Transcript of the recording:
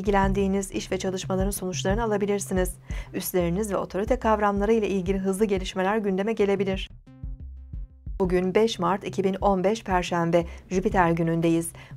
ilgilendiğiniz iş ve çalışmaların sonuçlarını alabilirsiniz. Üstleriniz ve otorite kavramları ile ilgili hızlı gelişmeler gündeme gelebilir. Bugün 5 Mart 2015 Perşembe Jüpiter günündeyiz.